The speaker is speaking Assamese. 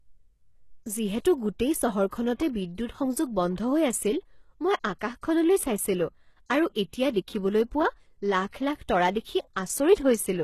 যিহেতু গোটেই চহৰখনতে বিদ্যুৎ সংযোগ বন্ধ হৈ আছিল, মই আকাশখনলৈ চাইছিলোঁ আৰু এতিয়া দেখিবলৈ পোৱা লাখ লাখ তৰা দেখি আচৰিত হৈছিলোঁ।